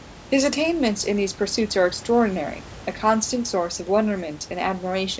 His attainments in these pursuits are extraordinary; a constant source of wonderment and admiration.